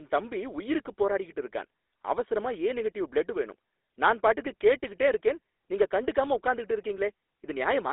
என் தம்பி உயிருக்கு போராடிகிட்டு இருக்கான். அவசரமா ஏ நெகட்டிவ் பிளட் வேணும். நான் பாட்டுக்கு கேட்டுகிட்டே இருக்கேன். நீங்க கண்டுக்காம உக்காந்துகிட்டே இருக்கீங்களே இது நியாயமா